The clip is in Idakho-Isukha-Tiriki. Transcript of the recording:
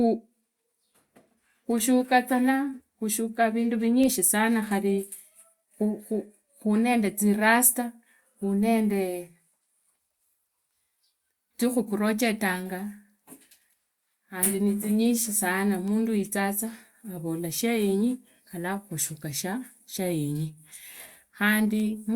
vinyishi sana khari khunende zirasta khundi tihunende zikhuprojectanga khandi nizinyishi sana arola shaenyi alafu khushuka shaenyi khandi